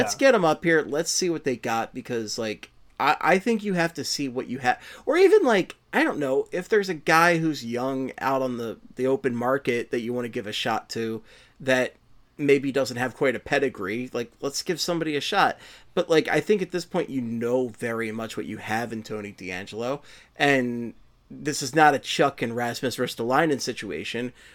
yeah. get them up here. Let's see what they got because, like, I, I think you have to see what you have, or even like I don't know if there's a guy who's young out on the the open market that you want to give a shot to that maybe doesn't have quite a pedigree. Like, let's give somebody a shot. But like, I think at this point you know very much what you have in Tony DeAngelo, and this is not a Chuck and Rasmus Ristolainen situation